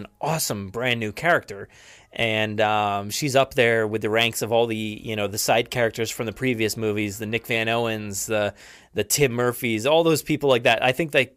an awesome brand new character and um, she's up there with the ranks of all the you know the side characters from the previous movies, the Nick Van Owens, the the Tim Murphys, all those people like that. I think that